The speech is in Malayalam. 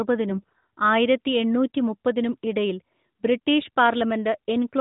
ആയിരത്തിഎണ്ണൂറ്റിമുപ്പത്തിനും ഇടയിൽ ബ്രിട്ടീഷ് പാർലമെന്റ്